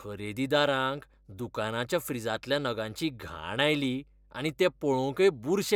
खरेदीदारांक दुकानाच्या फ्रिजांतल्या नगांची घाण आयली आनी ते पळोवंकय बुरशे